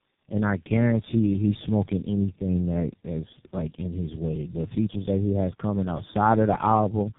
and I guarantee you he's smoking anything that that's like in his way. The features that he has coming outside of the album,